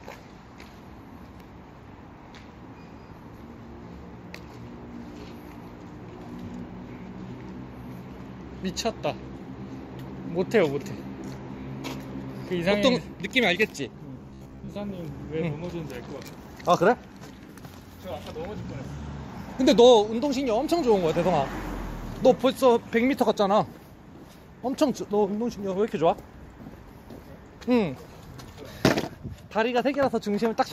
미쳤다 못해요 못해 그 이상해 보통 느낌 알겠지? 이사님 왜 응. 넘어졌는지 알 것 같아 아 그래? 저 아까 넘어질 뻔했어 근데 너 운동신경 엄청 좋은 거야 대성아 너 벌써 100m 갔잖아 엄청 너 운동신경 왜 이렇게 좋아? 응 다리가 세 개라서 중심을 딱